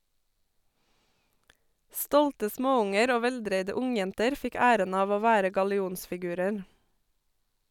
Stolte småunger og veldreide ungjenter fikk æren av å være gallionsfigurer.